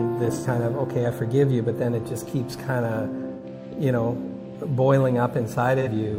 this kind of, okay, I forgive you, but then it just keeps kind of, you know, boiling up inside of you